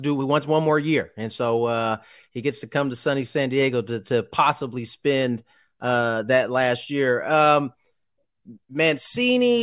do he wants one more year, and so uh, he gets to come to sunny San Diego to to possibly spend uh, that last year. Um, Mancini,